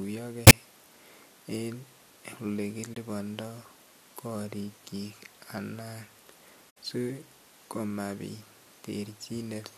ge en Ole kilipondoi korikyik anan si komabit terchinet